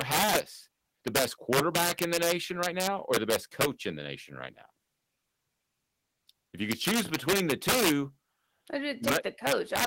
have? this the best quarterback in the nation right now or the best coach in the nation right now? If you could choose between the two, I would take the coach,